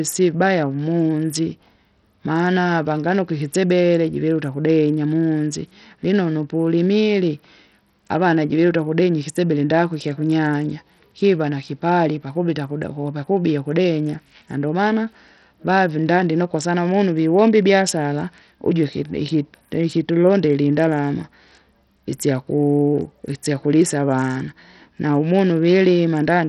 ulusisibaya umunzi, maana vanganokwa ikisebele jiviluta kudenya munzi lino nupulimili, avana niviluta kudinya ikisebele ndakwi kyakunyanya, kiva nakipali pakubita kuda kove kibie kedenya. Nandomana, vave ndandinokwa sana umunu viwomba ibiasara, uju ikiv- ikip- ndeiki tulondele indalama, itsakuu- itsakulisa avana. Na umunu vilima